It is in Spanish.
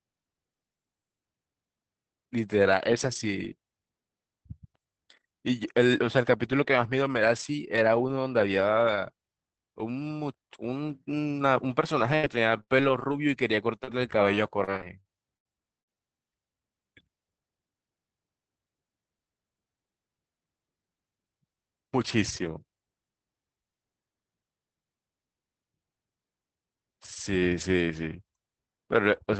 Literal, es así. Y yo- el, o sea, el capítulo que más miedo me da, sí, era uno donde había un, mu- un, una- un personaje que tenía pelo rubio y quería cortarle el cabello a Coraje. Muchísimo. Sí, sí, sí. Pero, o